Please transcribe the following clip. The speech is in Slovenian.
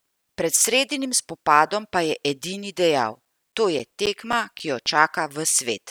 Pred sredinim spopadom pa je ''Edini'' dejal: ''To je tekma, ki jo čaka ves svet.